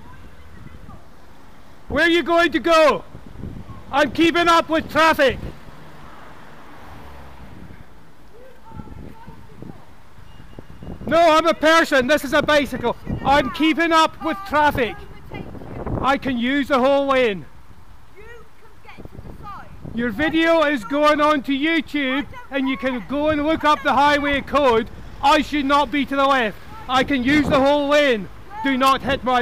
Where are you going to go? I'm keeping up with traffic! No, I'm a person. This is a bicycle. I'm keeping up with traffic. I can use the whole lane. Your video is going on to YouTube and you can go and look up the highway code. I should not be to the left. I can use the whole lane. Do not hit my